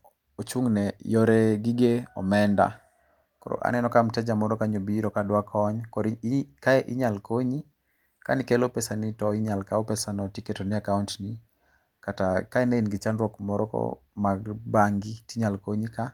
ochung' ne yore gige omenda. Koro aneno ka mteja moro kanyo obiro dwa kony, koro kae inyalo konyi. Kane ikelo pesani to inyalo kaw pesano tiketoni e akaont ni. Kata kane in gi chandruok moro mar bangi to inyalo konyi ka